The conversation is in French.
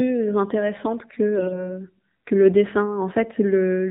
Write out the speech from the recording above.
plus intéressante que euh, que le dessin. En fait, le, le